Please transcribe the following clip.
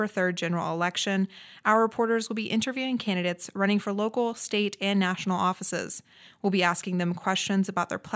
3rd general election, our reporters will be interviewing candidates running for local, state, and national offices. We'll be asking them questions about their